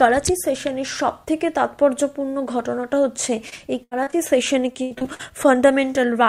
করাচি সেশনের সব থেকে তাৎপর্যপূর্ণ ঘটনাটা হচ্ছে এই করাচি সেশনে কিন্তু ফান্ডামেন্টাল